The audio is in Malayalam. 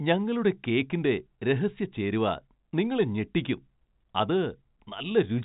ഞങ്ങളുടെ കേക്കിന്റെ രഹസ്യ ചേരുവ നിങ്ങളെ ഞെട്ടിക്കും, അത് നല്ല രുചി